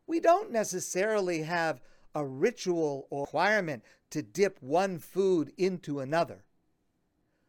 we don't necessarily have a ritual or requirement to dip one food into another.